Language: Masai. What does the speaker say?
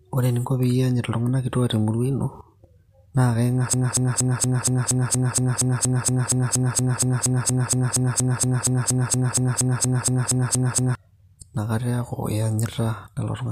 Ore eninko peyie iyanyit iltung'anak kituak temurua ino, na kaing'asa Nakata eeku iyanyita lelo